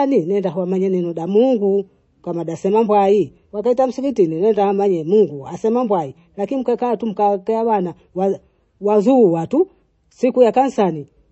nenda hwa mwenye minida Mungu kamada sema mbwai. wakaita msikitini wenda amanye Mungu asema mbwai lakini mkakaa tu mkautea wana wa- wazuura tu siku ya kansani